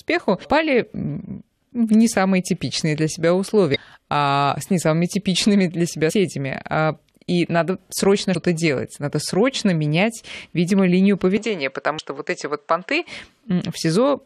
успеху, попали в не самые типичные для себя условия, а с не самыми типичными для себя соседями. А, и надо срочно что-то делать, надо срочно менять, видимо, линию поведения, потому что вот эти вот понты в СИЗО,